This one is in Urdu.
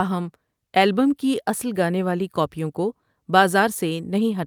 تاہم البم کی اصل گانے والی کاپیوں کو بازاروں سے نہیں